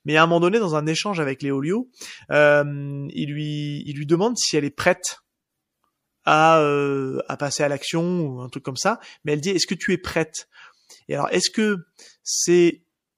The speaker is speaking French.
mais à un moment donné, dans un échange avec Léolio, euh, il, lui, il lui demande si elle est prête à, euh, à, passer à l'action ou un truc comme ça. Mais elle dit Est-ce que tu es prête et alors, est-ce que c'est